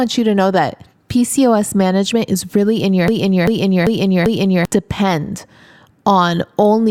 want you to know that PCOS management is really in your depend on only